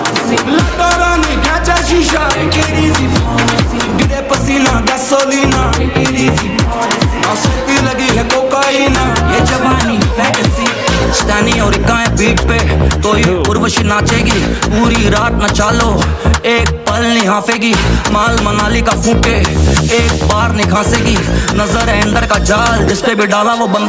खुशी नाचेगी पूरी रात न चालो एक पल निहाफेगी माल मनाली का फूके एक बार निखासेगी नजर है अंदर का जाल जिसपे भी डाला वो बंदा